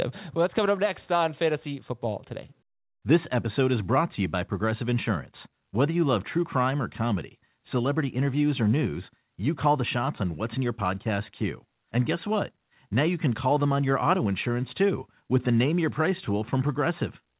them. Well, that's coming up next on Fantasy Football today. This episode is brought to you by Progressive Insurance. Whether you love true crime or comedy, celebrity interviews or news, you call the shots on what's in your podcast queue. And guess what? Now you can call them on your auto insurance too, with the Name Your Price tool from Progressive.